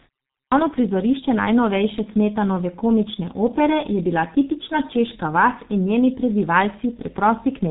Glavno prizorišče najnovejše Smetanove komične opere je bila tipična češka vas in njeni prebivalci, preprosti